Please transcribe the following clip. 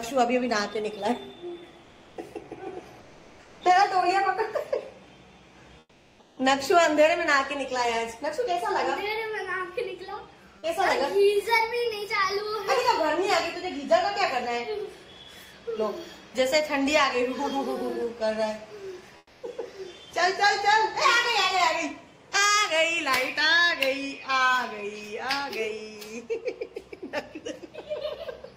नक्शू अभी अभी नहा के निकला है तेरा तोड़िया पकड़ नक्शु अंधेरे में नहा के निकला है आज नक्शु कैसा लगा अंधेरे में नहा के निकला कैसा लगा गीजर भी नहीं चालू है अरे तो घर नहीं आ गई तुझे गीजर का क्या करना है लो जैसे ठंडी आ गई कर रहा है चल चल चल ए, आ गई आ गई आ गई आ गई लाइट आ गई आ गई आ गई